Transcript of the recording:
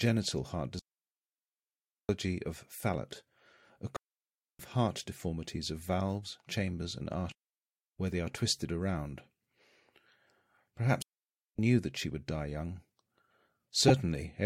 congenital heart tetralogy of Fallot, a of heart deformities of valves, chambers, and arteries where they are twisted around. Perhaps knew that she would die young. Certainly,